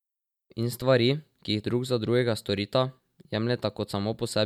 In stvari, ki jih drug za drugega storita, jemljeta kot samo po